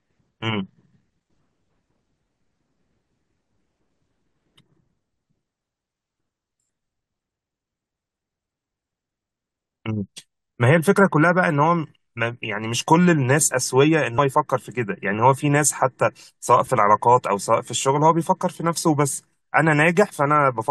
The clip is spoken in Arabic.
مم. مم. ما هي الفكره كلها بقى ان هو م- ما- يعني مش كل الناس اسويه ان هو يفكر في كده يعني هو في ناس حتى سواء في العلاقات او سواء في الشغل هو بيفكر في نفسه بس انا ناجح فانا بفكر